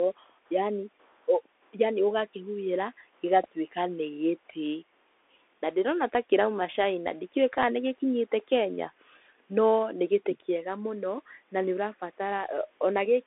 yaani ũgakĩhuhĩra gĩgatwĩka nĩ gĩtĩ. Na ndĩrona ta kĩroima Caina ndikĩũĩ kana nĩgĩkinyĩte Kenya, no nĩ gĩtĩ kĩega mũno na nĩ ũrabatara ona gĩkĩ